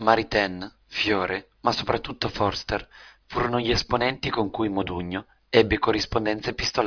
Maritain, Fiore, ma soprattutto Forster, furono gli esponenti con cui Modugno ebbe corrispondenza epistolare.